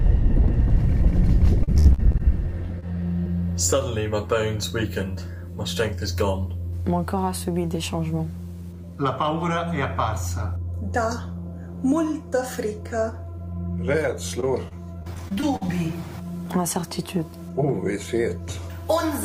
Suddenly my bones weakened. My strength is gone. Mon corps a subi des changements. La paura è apparsa. Da, molta frica. Rädslor. Dubi. Incertitude. Ovisshet.